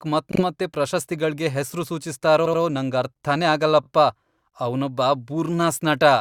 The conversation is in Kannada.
ಮತ್ಮತ್ತೆ ಪ್ರಶಸ್ತಿಗಳ್ಗೆ ಹೆಸ್ರು ಸೂಚಿಸ್ತಾರೋ ನಂಗರ್ಥನೇ ಆಗಲ್ಲಪ. ಅವ್ನೊಬ್ಬ ಬುರ್ನಾಸ್ ನಟ.